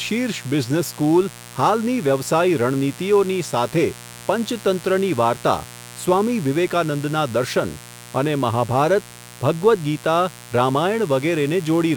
શીર્ષ business school, હાલની વ્યવસાયી રણનીતિઓની, સાથે પંચતંત્રની વાર્તા, સ્વામી વિવેકાનંદના દર્શન, અને મહાભારત, ભગવદ્ ગીતા, રામાયણ વગેરેને જોડી